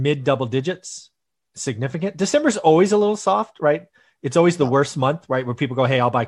mid double digits significant. December's always a little soft, right? It's always the worst month, right? Where people go, "Hey, I'll buy